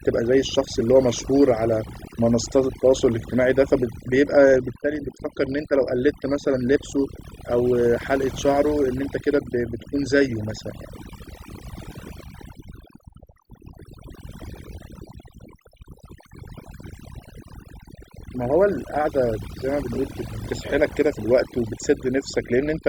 تبقى زي الشخص اللي هو مشهور على منصات التواصل الاجتماعي ده فبيبقى بالتالي بتفكر ان انت لو قلدت مثلا لبسه او حلقة شعره ان انت كده ب- بتكون زيه مثلا ما هو القعدة زي ما بنقول بت- بتسحلك كده في الوقت وبتسد نفسك لأن أنت